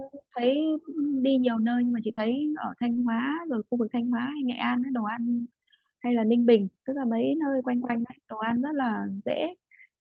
thấy đi nhiều nơi nhưng mà chị thấy ở Thanh Hóa rồi khu vực Thanh Hóa hay Nghệ An ấy, đồ ăn hay là Ninh Bình tức là mấy nơi quanh quanh ấy, đồ ăn rất là dễ